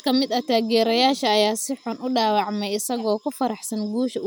ka mid ah taageerayaasha ayaa si xun u dhaawacmay isagoo ku faraxsan guusha